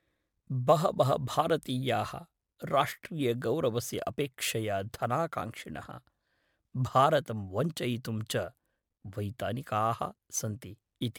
बहवः भारतीयाः राष्ट्रियगौरवस्य अपेक्षया धनाकाङ्क्षिणः, भारतं वञ्चयितुं च वैतनिकाः सन्ति इति।